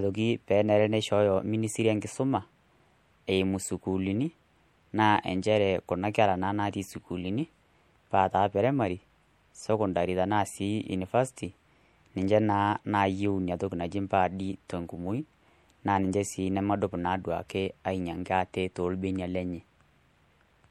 aitoki pee enare neishooyo minisiri enkisuma eimu sukuulini naa enchere kuna kera naa natii isukulini paa taa e peremari, sokondari tanaa sii unifasti, ninche naa naayiou nena toki naaji impaadi, te enkumoi naa ninche sii nemedup siiake anyang'aki aate toolbenia lenye.